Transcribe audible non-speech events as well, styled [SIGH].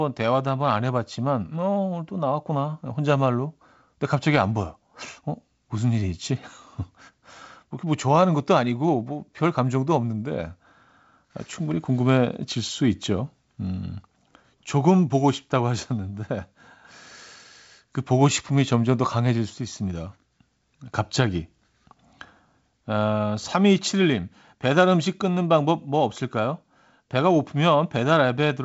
대화도 한번 안 해봤지만 어 오늘 또 나왔구나 혼자말로. 근데 갑자기 안 보여. 어 무슨 일이 있지? [LAUGHS] 뭐, 뭐 좋아하는 것도 아니고 뭐 별 감정도 없는데 아, 충분히 궁금해질 수 있죠. 음, 조금 보고 싶다고 [LAUGHS] 하셨는데 그 보고 싶음이 점점 더 강해질 수 있습니다. 갑자기. 어, 아, 3271님, 배달 음식 끊는 방법 뭐 없을까요? 배가 고프면 배달 앱에